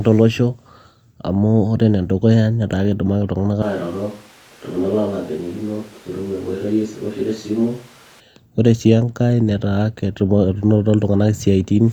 tolosho amu ore enedukuya netaa ketumoki iltung'anak airoro iltung'anak loolakwanikino through enkoitoi ewoshoto esimu ore sii enkae netaa enotito iltung'anak isiaitin